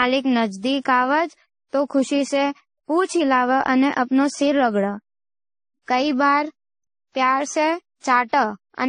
मालिक नज़दीक आवे, तो खुशी से पूंछ हिलावे अने अपन सिर रगड़े। कई बार प्यार से चाटे